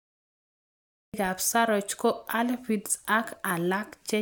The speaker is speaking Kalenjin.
tiongikab saroch ko aphids ak alak